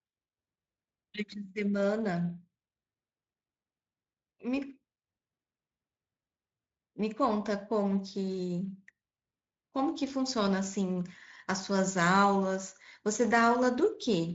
durante a semana. Me, me conta como que, como que funciona assim as suas aulas? Você dá aula do quê